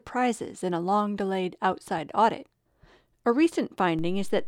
surprises in a long delayed outside audit. A recent finding is that